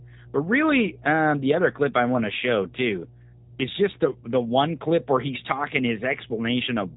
but really, um, the other clip I want to show too is just the the one clip where he's talking his explanation of